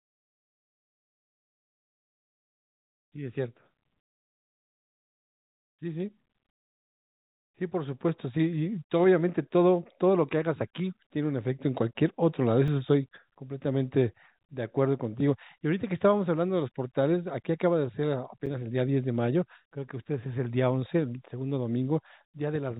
Sí, es cierto. Sí, sí. Sí, por supuesto, sí. Y to- obviamente todo, todo lo que hagas aquí tiene un efecto en cualquier otro lado. Eso estoy completamente de acuerdo contigo. Y ahorita que estábamos hablando de los portales, aquí acaba de ser a- apenas el día 10 de mayo, creo que ustedes es el día 11, el segundo domingo, Día de las